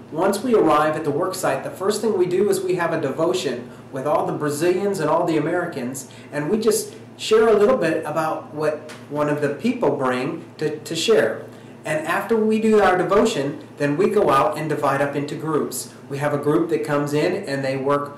Once we arrive at the worksite, the first thing we do is we have a devotion with all the Brazilians and all the Americans, and we just share a little bit about what one of the people bring to, to share. And after we do our devotion, then we go out and divide up into groups. We have a group that comes in and they work